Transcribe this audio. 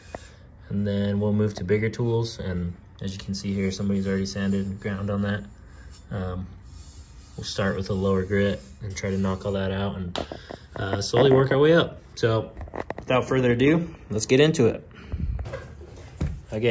And then we'll move to bigger tools. And as you can see here, somebody's already sanded ground on that. Um, we'll start with a lower grit and try to knock all that out and uh, slowly work our way up. So without further ado, let's get into it. Okay,